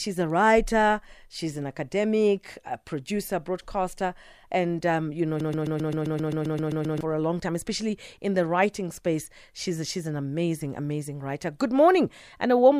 she's a writer, she's an academic, a producer, broadcaster, and um, you know for a long time, especially in the writing space. She's a, she's an amazing, amazing writer. Good morning and a warm